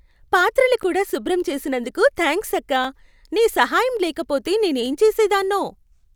పాత్రలు కూడా శుభ్రం చేసినందుకు థ్యాంక్స్ అక్కా. నీ సహాయం లేకపోతే నేనేం చేసేదాన్నో.